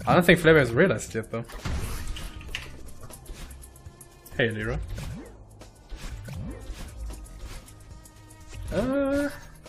I don't think Flavor has realized it yet though. Hey, Lira. Uh,